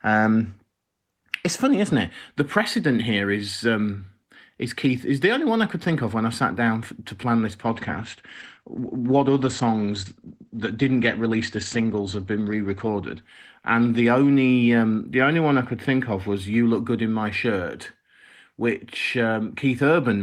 Um, it's funny, isn't it? The precedent here is um, is Keith is the only one I could think of when I sat down f- to plan this podcast. W- what other songs that didn't get released as singles have been re-recorded? And the only um, the only one I could think of was "You Look Good in My Shirt." which um, Keith Urban